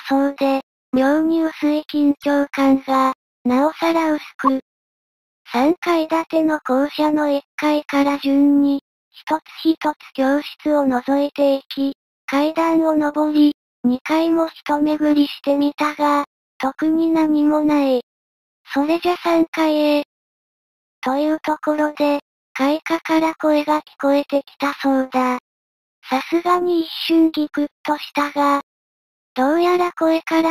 そうで、妙に薄い緊張感が、なおさら薄く。3階建ての校舎の1階から順に、一つ一つ教室を覗いていき、階段を上り、二階も一巡りしてみたが、特に何もない。それじゃ三階へ。というところで、開花から声が聞こえてきたそうだ。さすがに一瞬ギクッとしたが、どうやら声から